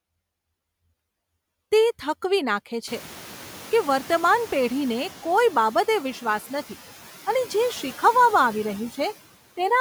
તે થકવી નાંખે છે કે વર્તમાન પેઢીને કોઈ બાબતે વિશ્વાસ નથી અને જે શીખવવામાં આવી રહ્યું છે તેના